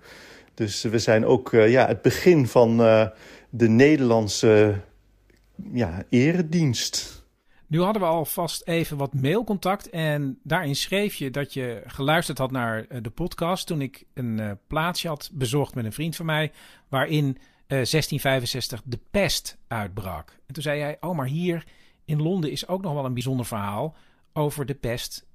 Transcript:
Dus we zijn ook ja, het begin van de Nederlandse ja, eredienst. Nu hadden we alvast even wat mailcontact. En daarin schreef je dat je geluisterd had naar eh, de podcast. Toen ik een eh, plaatsje had bezorgd met een vriend van mij. Waarin 1665 eh, de pest uitbrak. En toen zei jij: Oh, maar hier in Londen is ook nog wel een bijzonder verhaal. Over de pest